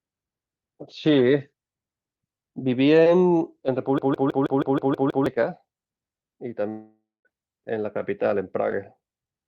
Sí, viví en, en República Checa y también en la capital, en Praga.